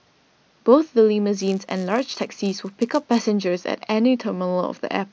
both the limousines and large taxis will pick up passengers at any terminal of the